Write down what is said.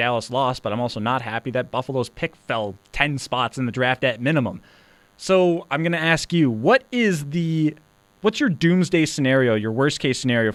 Dallas lost, but I'm also not happy that Buffalo's pick fell 10 spots in the draft at minimum. So I'm going to ask you, what is the what's your doomsday scenario, your worst case scenario